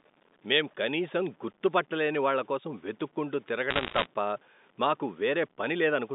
మేం కనీసం గుర్తు పట్టలేని వాళ్ళ కోసం వెతక్కుంటూ తిరగటం తప్ప మాకు వేరే పని